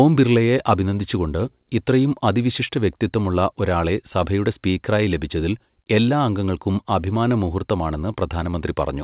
ഓം ബിർളയെ അഭിനന്ദിച്ചുകൊണ്ട്, ഇത്രയും അതിവിശിഷ്ട വ്യക്തിത്വമുള്ള ഒരാളെ സഭയുടെ സ്പീക്കറായി ലഭിച്ചതിൽ എല്ലാ അംഗങ്ങൾക്കും അഭിമാന മുഹൂർത്തമാണെന്ന് പ്രധാനമന്ത്രി പറഞ്ഞു.